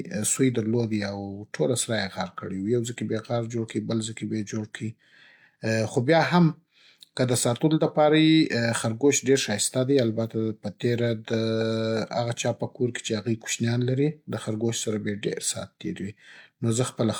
سوی درلودی؛ او ټوله سرای یې غار کړی و؛ يو ځي کې بې غار جوړ کی؛ بل ځي کې بې جوړ کی. خو بیا هم که د ساتلو د پاره يي، خرګوش ډېر ښايسته دی البته په تېره د اغه چا په کور کې چې اغوی کوشنيان لري، د خرګوش سره بې ډېر سات تېر وي. نو زه خپله